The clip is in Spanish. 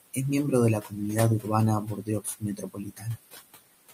es miembro de la Comunidad Urbana de Bordeaux metropolitana.